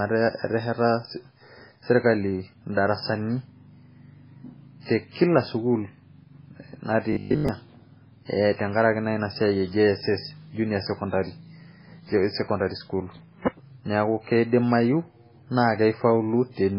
etesheta sirkali idarasani tekila sukuul natii Kenya, tenkaraki naa inasiai e JSS, Junior Secondary School. Neeku kidimayu na kifaulu